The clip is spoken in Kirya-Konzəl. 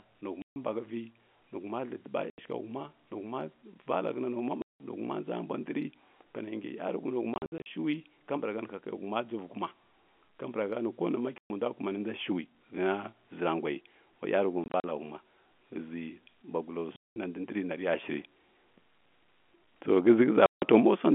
nihuma bahəvi nihuma lələɓi ashikhə huma nihuma vala nəna noumamba nihuma nʒa mba ndri pane nga yarahumi nihuma nʒa shu kamhə nihataiya huma givə kuma kambarahə ni konama kimbu ndui kumani nʒa shui həna ʒuaraguayi wa yaruhumi vala huma ghəʒi mbuagulasui na dindri nariya shiri to shəʒi ghəʒa wato masua